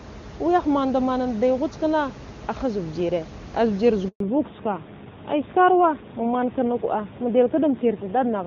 wiyah mandamanan baighuwa chkana ahaz vjire azvjir zgun vokchka ai skarwa mamankana kuəa madilkjadam thirch dadnagha